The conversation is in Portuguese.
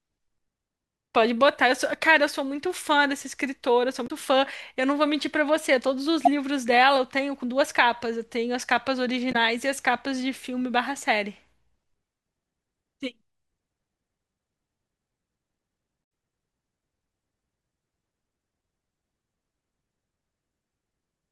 Pode botar. Eu sou- cara, eu sou muito fã dessa escritora, eu sou muito fã. Eu não vou mentir pra você, todos os livros dela eu tenho com duas capas. Eu tenho as capas originais e as capas de filme barra série. Sim.